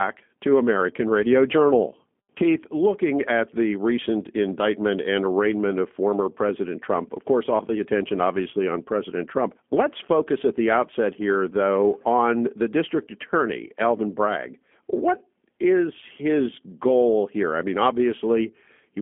back to American Radio Journal. Keith, looking at the recent indictment and arraignment of former President Trump, of course, all the attention obviously on President Trump. Let's focus at the outset here, though, on the district attorney, Alvin Bragg. What is his goal here? I mean, obviously, he